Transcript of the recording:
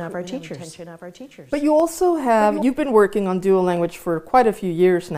recruitment and retention of our teachers. But you also have, you've been working on dual language for quite a few years